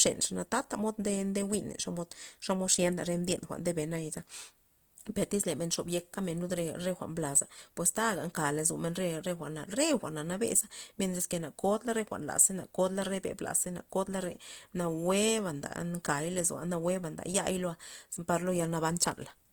mxenxana tata mod nde nde jwi'n len xomod xyena re mbyen bdebe naya za per tyz men xob yek men lud re jwa'n laza pues taja nka lozomen re jwa'na re jwa'na nabe za mientras na kodlare re jwa'n lazey na kodla re' beb lazey na kod la re nawue nda nkay lozo nawueba yai loa' par lo yal ban chanla.